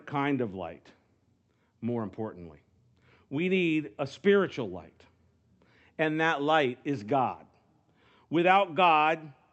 kind of light, more importantly. We need a spiritual light, and that light is God. Without God,